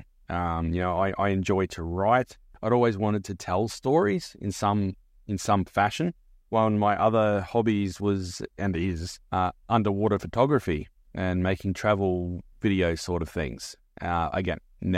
Um, you know, I, I enjoy to write. I'd always wanted to tell stories in some in some fashion. One of my other hobbies was and is uh, underwater photography and making travel video sort of things. Uh, again,